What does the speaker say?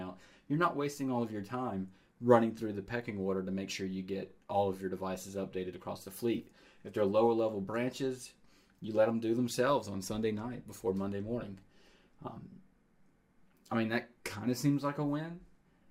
out, you're not wasting all of your time running through the pecking order to make sure you get all of your devices updated across the fleet. If they're lower level branches, you let them do themselves on Sunday night before Monday morning. Um, I mean, that kind of seems like a win,